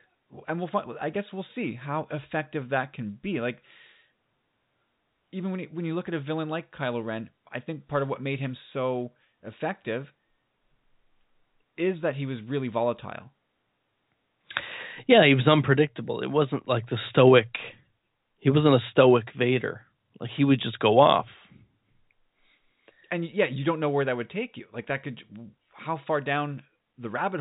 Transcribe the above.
and we'll find I guess we'll see how effective that can be. Like even when you, when you look at a villain like Kylo Ren, I think part of what made him so effective is that he was really volatile. Yeah, he was unpredictable. It wasn't like the stoic he wasn't a stoic Vader. Like he would just go off. And yeah, you don't know where that would take you. Like that could how far down the rabbit